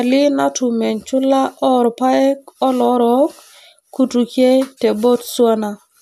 natum enchula oorpaek oloorook kutukie te Botswana.